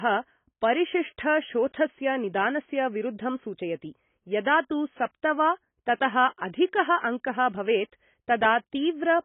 परिशिष्टशोथस्य निदानस्य विरुद्धं सूचयति, यदा तु सप्त वा ततः अधिकः अङ्कः भवेत् तदा तीव्र